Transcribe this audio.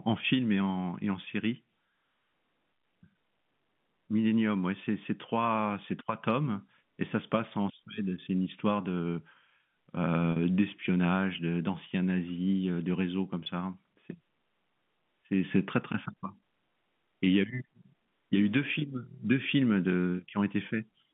en film et en, et en série. Millennium, ouais, c'est c'est trois, c'est trois tomes et ça se passe en Suède. C'est une histoire de euh, d'espionnage, de- d'anciens nazis, euh, de réseaux comme ça. C'est- C'est c'est très très sympa. Et il y a eu, il y a eu deux films, deux films de, qui ont été faits.